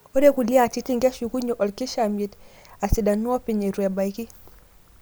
Ore kulie atitin, keshukunye olkishamiet asidanu openy eitu ebaki.